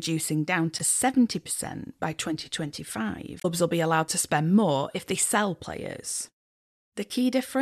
reducing down to 70% by 2025. Clubs will be allowed to spend more if they sell players. The key